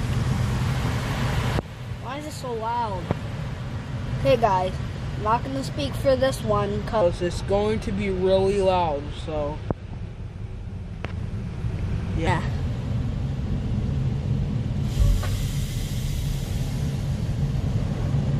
Why is it so loud? Okay guys, I'm not going to speak for this one because it's going to be really loud, so yeah.